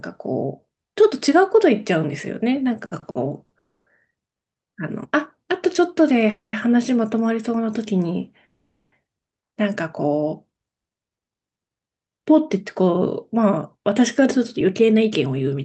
かこう、ちょっと違うこと言っちゃうんですよね。なんかこう、あの、あ、あとちょっとで話まとまりそうな時に、なんかこう、ポッてってこう、まあ、私からすると余計な意見を言うみ